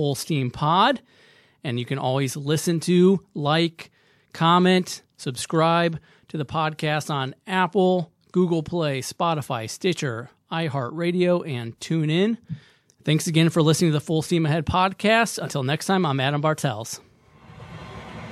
Full Steam Pod. And you can always listen to, like, comment, subscribe to the podcast on Apple, Google Play, Spotify, Stitcher, iHeartRadio, and tune in. Thanks again for listening to the Full Steam Ahead podcast. Until next time, I'm Adam Bartels.